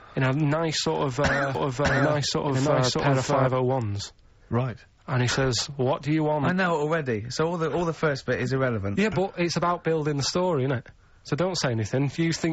In a nice sort of, uh, in a nice sort of, uh, pair of 501s. Right and he says, "What do you want?" I know already. So all the all the first bit is irrelevant. Yeah, but it's about building the story, isn't it? So don't say anything. If you think